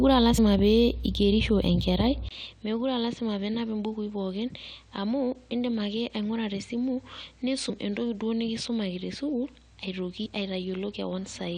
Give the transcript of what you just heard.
alasima pe igerisho enkerai, mekure alasima pe inap ibukui pookin, amu iidim ake aing'ura tesimu, niisum entoki duo nikisumaki tesukuul, aitoki aitayiolo keon saidi.